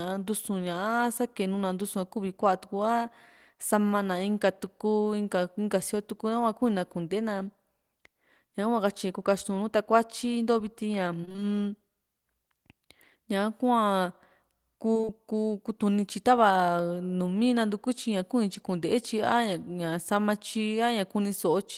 ntusu ña a sakenuna ntusu ku uvi kuaa tuku´a sa´ma na inka tuku inka siootuku nahua kunina kuntee ná ñahua katyi kuu katyi kaxtuu nu takuatyi into viti ñaa-m ñaka huaa ku´ku kutuni tyi tava numi nantuku tyi ña kuni tyi kunte tyi a ñaa sama tyi ika ña kuni so´o tyi